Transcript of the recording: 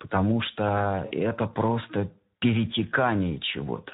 потому что это просто перетекание чего-то.